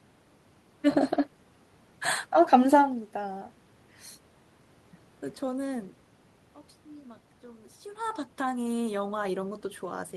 아, 감사합니다. 그 저는 혹시 막 좀 실화 바탕의 영화 이런 것도 좋아하세요?